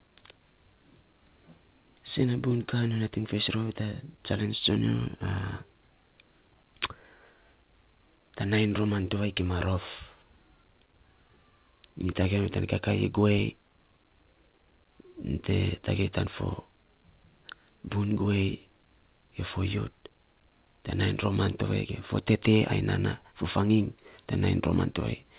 Sen na buiny ka, nyo nating feis rou ya tan chalens tsonyo tan nainy roman tovei kima rof. Nyi tagei rom ya tan kakaii guei, to tagei ya tan bun guei, ge fo yut, tan nainy roman tovei, ge fo tete ai nanaa fo faginy, tan nainy roman tovei,